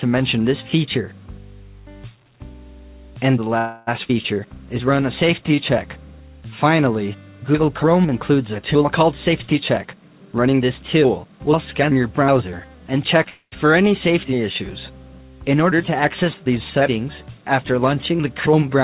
to mention this feature. And the last feature is run a safety check. Finally, Google Chrome includes a tool called Safety Check. Running this tool will scan your browser and check for any safety issues. In order to access these settings, after launching the Chrome